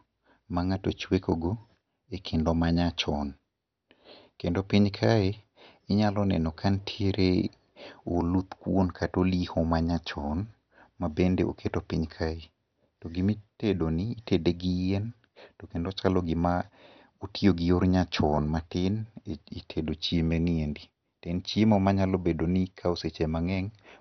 ma ngato chweko go e kendo manyachon. Kendo piny kae inyalo nono ka nitiere oluth kuon kata oliho manyachon mabende oketo piny kae. To gima itedo ni itedo gi yien to kendo ochalo gima otiyo gi yor nyachon matin e tedo chiembeni endi. To en chiemo manyalo bedo ni kao seche mangeny